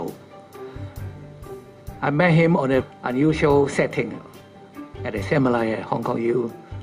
I met him on a unusual setting at seminar at Hong Kong U